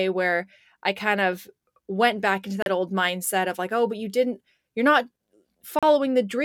where I kind of went back into that old mindset of like, oh, but you didn't, you're not following the